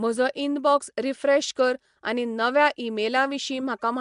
म्हजो inbox refresh कर आनी नव्या ईमेलां विशीं म्हाका